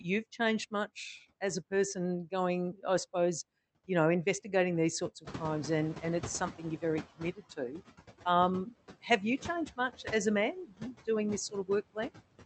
you've changed much as a person going, I suppose, you know, investigating these sorts of crimes and, and it's something you're very committed to? Um, have you changed much as a man doing this sort of work, Glenn?